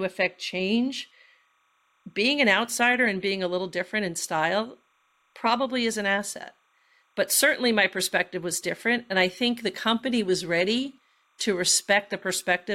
affect change, being an outsider and being a little different in style probably is an asset. But certainly my perspective was different. And I think the company was ready to respect the perspective